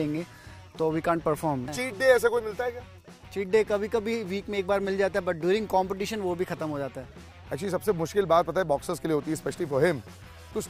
लेंगे तो we can't perform cheat day ऐसा कोई मिलता है क्या चीट डे कभी कभी वीक में एक बार मिल जाता है बट ड्यूरिंग कॉम्पिटिशन वो भी खत्म हो जाता है एक्चुअली सबसे मुश्किल बात पता है बॉक्सर्स के लिए होती है स्पेशली फॉर हिम टू